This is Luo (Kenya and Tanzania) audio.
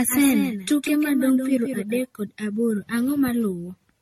Arsena tuke modong piero adek kod aboro ang'o maluwo?